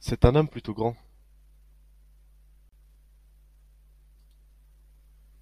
C’est un homme plutôt grand.